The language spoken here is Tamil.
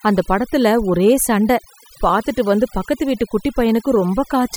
அந்த படத்துல ஒரே சண்ட, பாத்துட்டு வந்து பக்கத்து வீட்டு குட்டிப் பையனுக்கு ரொம்ப காய்ச்சல்